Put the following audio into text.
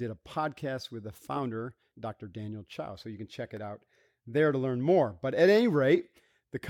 did a podcast with the founder, Dr. Daniel Chao. So you can check it out there to learn more. But at any rate, the